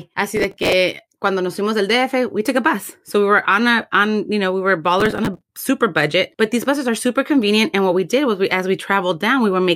Así de que cuando nos fuimos del DF, we took a bus. So we were on a on you know we were ballers on a super budget, but these buses are super convenient. And what we did was we as we traveled down, we would make